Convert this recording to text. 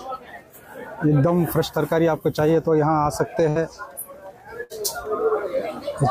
एकदम फ्रेश तरकारी आपको चाहिए तो यहाँ आ सकते हैं एच